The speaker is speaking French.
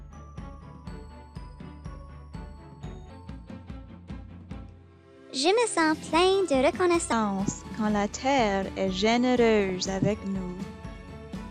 Je me sens plein de reconnaissance quand la terre est généreuse avec nous.